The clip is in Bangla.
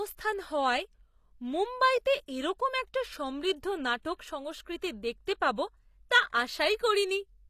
জন্মস্থান হওয়ায় মুম্বাইতে এরকম একটা সমৃদ্ধ নাটক সংস্কৃতি দেখতে পাব তা আশাই করিনি!